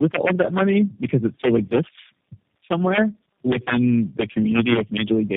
with all of that money? Because it still exists somewhere within the community of Major League